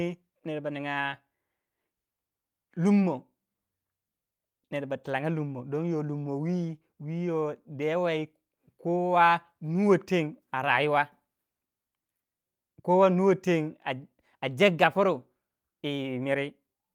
ner ba ninga lummo per ba tilanga lummo don yo lummo wiyo dewei kowa nuwei teng a rayuwa kana weh nuwei ten a jeg gapriu.